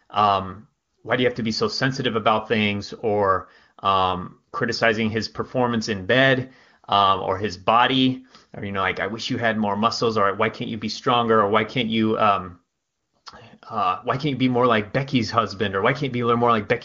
um, why do you have to be so sensitive about things or um, criticizing his performance in bed um, or his body, or, you know, like, I wish you had more muscles, or why can't you be stronger, or why can't you, um, uh, why can't you be more like Becky's husband, or why can't you be more like Becky's